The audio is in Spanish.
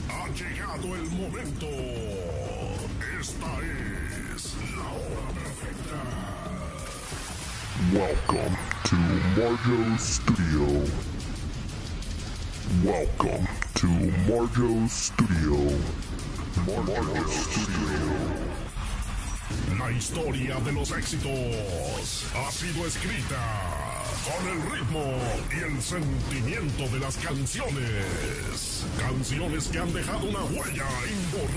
Ha llegado el momento. Esta es la hora perfecta. Welcome to Mario Studio. Welcome to Mario Studio. La historia de los éxitos ha sido escrita con el ritmo y el sentimiento de las canciones. Canciones que han dejado una huella